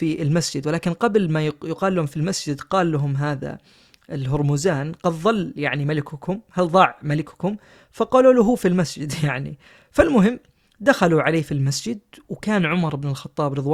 في المسجد ولكن قبل ما يقال لهم في المسجد قال لهم هذا الهرمزان قد ظل يعني ملككم هل ضاع ملككم فقالوا له في المسجد يعني فالمهم دخلوا عليه في المسجد وكان عمر بن الخطاب رضوان